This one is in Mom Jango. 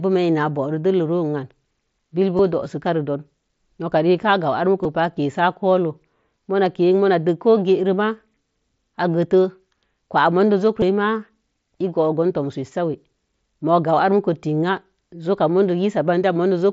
men ina'a bo̱o̱ron dəllə ron an. Billək bo̱o̱ do̱sukai noka regə ka kolo, ma kə an sə a dək ko gere ma, a gote kwa mondo zokroí í bo̱o̱bon tomse wesawə. Mo̱o̱ gawə are muko tinya, soka munk, yesabandi a mondai